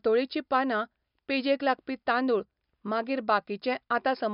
पातोळेची पानां, पेजेक लागपी तांदूळ, मागीर बाकीचें आतां